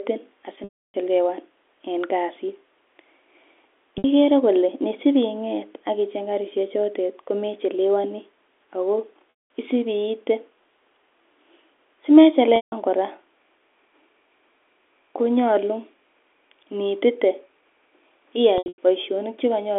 asimechelewan en kasit ikere kole nisib ing'et ak icheng karisiek chotet komechelewoni ako isib iite simechelewan kora konyolu niitite iyai boisionik chekonyolu